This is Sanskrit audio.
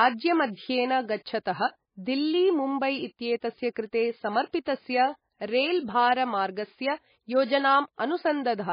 राज्यमध्येन गच्छतः दिल्ली मुम्बई इत्येतस्य कृते समर्पितस्य रेल भार मार्गस्य योजनाम् अनुसन्दधाति।